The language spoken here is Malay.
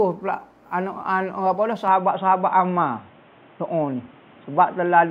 pula anak an, apa lah sahabat-sahabat amal doa ni. Sebab terlalu